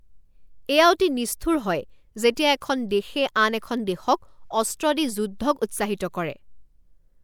এয়া অতি নিষ্ঠুৰ হয় যেতিয়া এখন দেশে আন এখন দেশক অস্ত্ৰ দি যুদ্ধক উৎসাহিত কৰে।